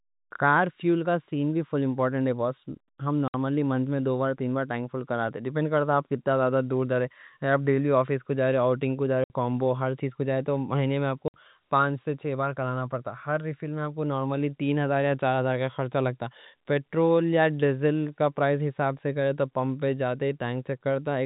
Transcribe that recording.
کار فیول کا سین بھی فل امپورٹنٹ ہے باس۔ ہم نارملی مہینے میں دو تین بار ٹینک فل کراتے ہیں۔ ڈیپنڈ کرتا ہے آپ کتا زیادہ دور جا رہے ہیں۔ آپ ڈیلی آفیس کو جا رہے ہیں، آؤٹنگ کو جا رہے کبھی ہر چیز کو جا رہے ہیں۔ تو مہینے میں آپ کو پانچ سے چھے بار کرانا پڑتا ہے۔ ہر ریفیل میں آپ کو نارملی تین ہزار یا چار ہزار کا خرچہ لگتا ہے۔ پیٹرول یا ڈیزل کے پرائز کے حساب سے کریں تو پمپ پہ جاتے ہی ٹینک کراتے،